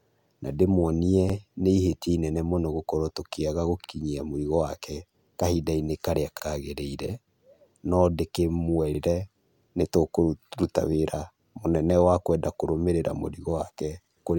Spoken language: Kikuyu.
Na, ndĩmuonie nĩ ihĩtia inene mũno gũkorwo tũkĩaga gũinyia mũrigo wake kahinda-inĩ karĩa kagĩrĩire, no ndĩkĩmwĩre nĩtũkũruta wĩra mũnene wa kwenda kũrũmĩrĩra mũrigo wake kũrĩa